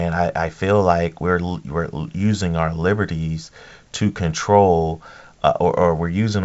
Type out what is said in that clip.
And I, I feel like we're, we're using our liberties to control, uh, or, or we're using